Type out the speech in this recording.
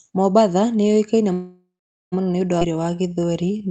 Mombasa nĩ yũĩkaine mũno nĩ ũndũ wa ũndũire wa gĩthweri